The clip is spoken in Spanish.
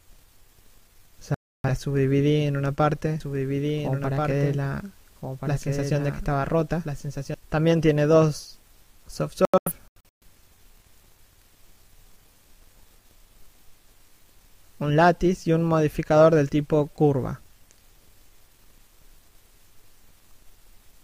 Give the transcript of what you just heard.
o sea, subdividí en una parte como para que dé la, la sensación de que estaba rota. También tiene dos soft surf. Un lattice y un modificador del tipo curva.